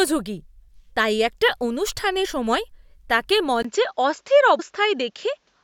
মনোযোগী, তাই একটা অনুষ্ঠানের সময়ে তাকে মঞ্চে অস্থির অবস্থায় দেখে